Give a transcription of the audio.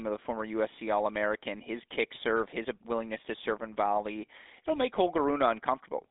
of the former USC All American, his kick serve, his willingness to serve in volley. It'll make Holger Rune uncomfortable,